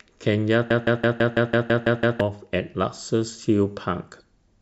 Kenyatta off At Luxus Hill Park